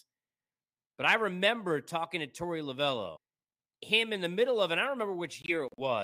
But I remember talking to Torey Lovullo, him in the middle of, and I don't remember which year it was.